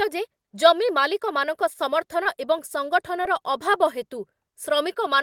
ଯେ ଜମି ମାଲିକମାନଙ୍କ ସମର୍ଥନ ଏବଂ ସଙ୍ଗଠନର ଅଭାବ ହେତୁ ଶ୍ରମିକମାନଙ୍କ